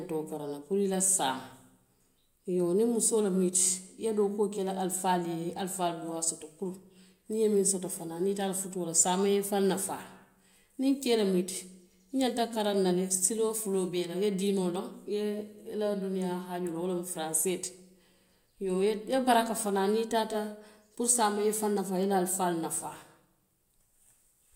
ñanta wo ke la puru ila saama. I yoo niŋ musoo mu i ti ye dookuo ke ila alifaalu i ye i la alifaalu la duwaa soto puru niŋ i ye muŋ soto fanaŋ niŋ i taata futuo la saama i ye i nafaa. Niŋ kee muŋ i ti i ñanta karaŋ na le sila fuloolu bee la, i diinoo loŋ, i ye ila duniyaa haajoo loŋ wole mu faransee ti, i yoo i ye baraka fanaŋ, niŋ i taata puru saama i ye i fanaŋ nafaa, ila alifaalu nafaa.